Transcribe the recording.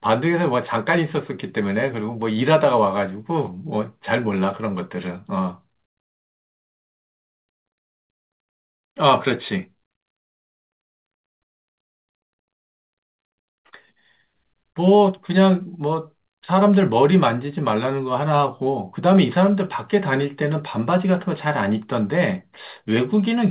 반둥에서 뭐 잠깐 있었었기 때문에, 그리고 뭐 일하다가 와가지고, 뭐 잘 몰라, 그런 것들은. 어, 아, 그렇지. 뭐, 그냥 뭐, 사람들 머리 만지지 말라는 거 하나 하고, 그 다음에 이 사람들 밖에 다닐 때는 반바지 같은 거 잘 안 입던데, 외국인은